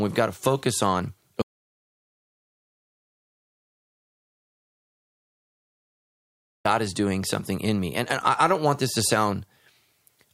we've got to focus on God is doing something in me. And, and I, I don't want this to sound